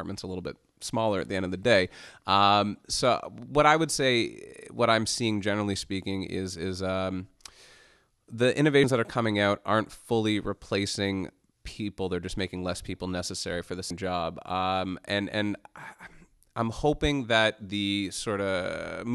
a little bit smaller at the end of the day. Um, so what I would say, what I'm seeing generally speaking is, is um, the innovations that are coming out aren't fully replacing people. They're just making less people necessary for the same job. Um, and, and I, I'm hoping that the sort of